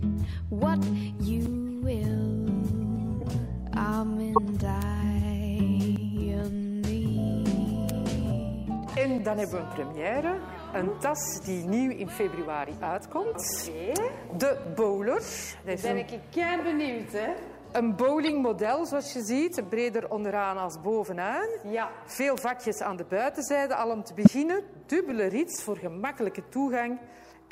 what you will. I'm in die, in En dan hebben we een première een tas die nieuw in februari uitkomt. De bowler. Daar ben ik kei benieuwd, hè? Een bowlingmodel, zoals je ziet. Breder onderaan als bovenaan. Ja. Veel vakjes aan de buitenzijde. Al om te beginnen, dubbele rits voor gemakkelijke toegang.